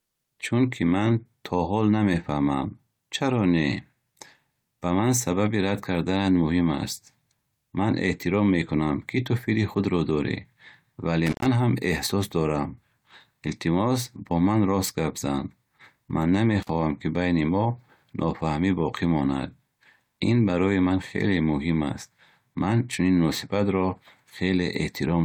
Чунки ман то ҳол намефаҳмам, чаро не? Ба ман сабаби рад карданат муҳим аст. Ман эҳтиром мекунам, ки ту фикри худро дорӣ, вале ман ҳам эҳсос дорам. Илтимос, бо ман рост гап зан. Ман намехоҳам, ки байни мо нофаҳмӣ боқӣ монад. Ин барои ман хеле муҳим аст. Ман чунин муносибатро хеле эҳтиром